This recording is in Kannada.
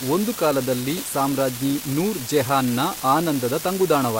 ಒಂದು ಕಾಲದಲ್ಲಿ ಸಾಮ್ರಾಜ್ಞಿ ನೂರ್ ಜೆಹಾನ್ ನ ಆನಂದದ ತಂಗುದಾಣವಾಗಿತ್ತು.